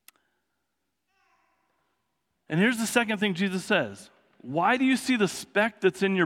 And here's the second thing Jesus says Why do you see the speck that's in your